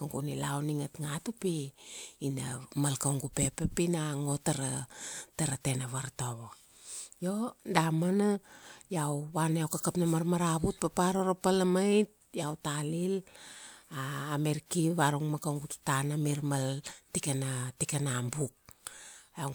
Kaugu nilaun i ngatngat upi, ina mal kaugu pepe pina ngo tara tena vartovo. Io, damana, iau vana iau kakap na marmaravut papa aro ra pal na mait, iau talil, a, mir ki varurung ma kaugu tutana, mir mal tikana, tikana buk. Iau